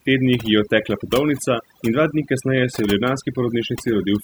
tednih ji je odtekla plodovnica in dva dni kasneje se je v ljubljanski porodnišnici rodil